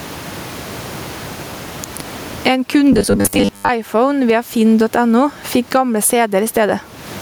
En kunde som bestilte iphone via finn.no fikk gamle cd-er i stedet.